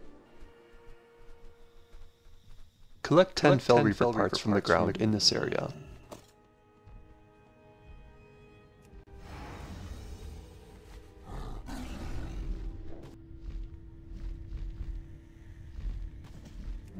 Collect 10 Fel Reaver parts from the ground in this area.